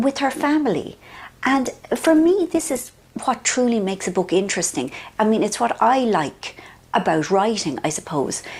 with her family and for me this is what truly makes a book interesting i mean it's what i like about writing, I suppose.